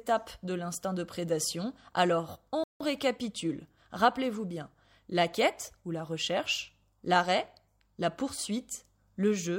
étapes de l'instinct de prédation, alors on récapitule. Rappelez-vous bien, la quête ou la recherche, l'arrêt, la poursuite, le jeu,